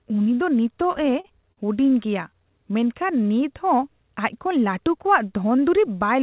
ᱩᱱᱤ ᱫᱚ ᱱᱤᱛᱚᱜ ᱮ ᱦᱩᱰᱤᱧ ᱜᱮᱭᱟ, ᱢᱮᱱᱠᱷᱟᱱ ᱱᱤᱛ ᱦᱚᱸ ᱟᱡᱽ ᱠᱷᱚᱱ ᱞᱟᱹᱴᱩ ᱠᱚᱣᱟᱜ ᱫᱷᱚᱱᱼᱫᱩᱨᱤᱵᱽ ᱵᱟᱭ